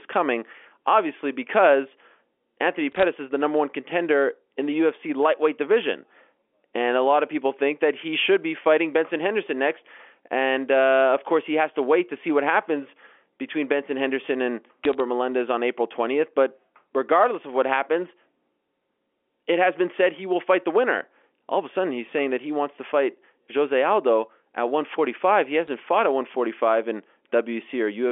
coming, obviously, because Anthony Pettis is the number one contender in the UFC lightweight division. And a lot of people think that he should be fighting Benson Henderson next. And uh, of course, he has to wait to see what happens between Benson Henderson and Gilbert Melendez on April 20th. But regardless of what happens, it has been said he will fight the winner all of a sudden he's saying that he wants to fight Jose Aldo at 145. He hasn't fought at 145 in WEC or